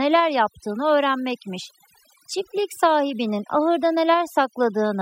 neler yaptığını öğrenmekmiş. Çiftlik sahibinin ahırda neler sakladığını,